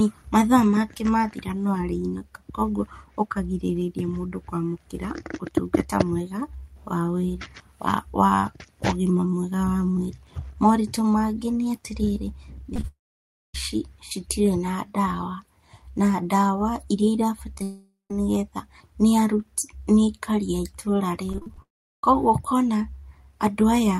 matha make mathira noarĩinũka koguo ũkagirĩrĩria mũndũ kwamũkĩra ũtungata mwega wa wĩ wa ũgima mwega wa mwĩrĩ, moritũ mangĩ nĩatĩrĩrĩ, ici citirĩ na ndawa, na ndawa iria irabatarĩkana nĩgetha nĩaruti nĩ aikari a itũra rĩu, koguo ũkona andũ aya